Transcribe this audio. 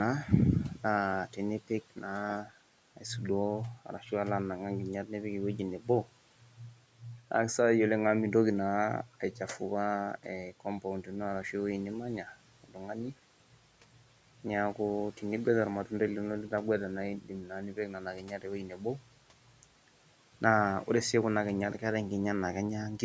naa tenipik naa aisudoi, arashu alo anang'aa nkinyat nipik ewueji nebo, naa kisidai oleng amu mintoki naa aichafua compound ino ashu ewueji nimanya, oltungani neeku tenipik olmatundai lino litaguata naa idim naa nipik Nena kinyat ene wueji nebo. Naa ore sii Kuna kinyat keetae nkinyat naa Kenya